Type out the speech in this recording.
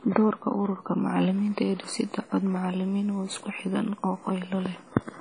Doorka ururada macalimiinta ee dhisida cod macalimiin oo isku xidhan oo qaylo leh.